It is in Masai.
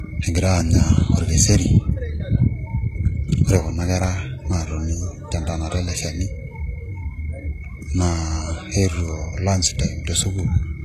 egira aanya orkeseri ore kuna kera naatoni tentanata ele shani naa keetuo lunch time tesukuul